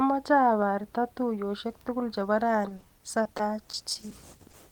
Amache abarte tuiyosiek tukul chebo rani satach chii.